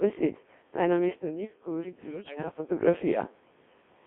besed, naj namesto njih govori priložena fotografija ...